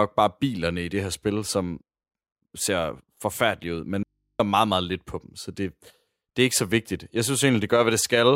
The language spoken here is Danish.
nok bare bilerne i det her spil, som ser forfærdelige ud, men meget, meget lidt på dem, så det, det er ikke så vigtigt. Jeg synes egentlig, det gør, hvad det skal,